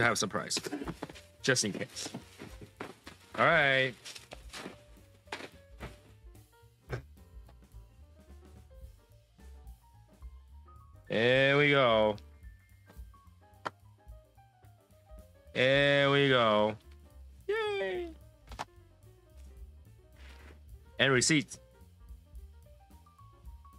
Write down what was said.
have a surprise, just in case. All right. Here we go. Here we go. Yay! And receipt.